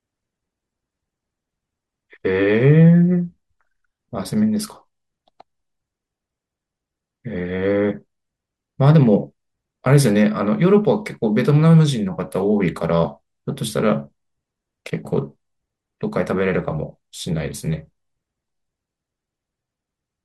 ええー。あ、そうめんですか。ええーまあでも、あれですよね、あの、ヨーロッパは結構ベトナム人の方多いから、ひょっとしたら結構どっかで食べれるかもしれないですね。